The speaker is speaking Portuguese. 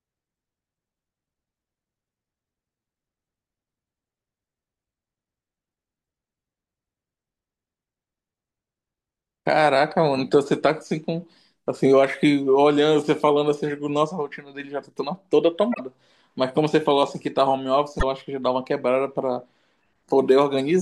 Caraca, mano, então você tá assim com. Assim, eu acho que olhando, você falando assim, eu digo, nossa, a rotina dele já tá toda toda tomada. Mas como você falou assim que tá home office, eu acho que já dá uma quebrada para poder organizar,